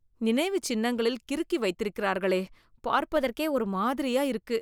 நினைவு சின்னங்களில் கிறுக்கி வைத்திருக்கிறார்களே , பார்ப்பதற்கே ஒரு மாதிரியா இருக்கு